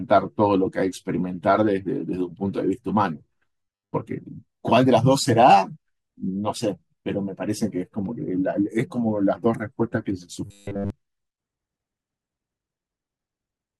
todo lo que hay que experimentar desde, desde un punto de vista humano porque cuál de las dos será, no sé, pero me parece que es como que la- es como las dos respuestas que se sugieren.